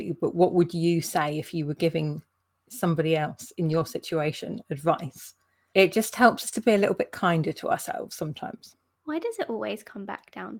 but what would you say if you were giving somebody else in your situation advice? It just helps us to be a little bit kinder to ourselves sometimes why does it always come back down